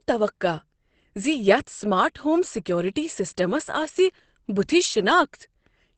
توقع زِ یتھ سمارٹ ہوم سیکورٹی سسٹمس آسِہ بُتھِچ شناخت۔